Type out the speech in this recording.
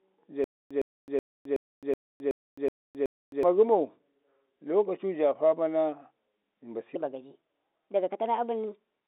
jo ma gəmo? Lokacu ja pana naa mbasu i bagaji. Daga ra to naa abən